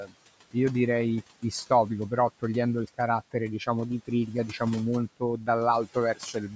io direi distopico, però togliendo il carattere, diciamo, di critica, diciamo, molto dall'alto verso il